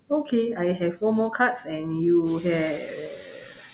okay I have one more cards and you have